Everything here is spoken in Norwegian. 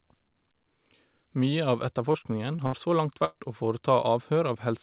Mye av etterforskningen har så langt vært å foreta avhør av